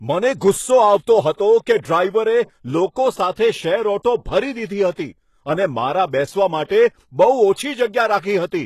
મને ગુસ્સો આવતો હતો કે ડ્રાઈવરે લોકો સાથે શેર ઓટો ભરી દીધી હતો અને મારા બેસવા માટે બહુ ઓછી જગ્યા રાખી હતી.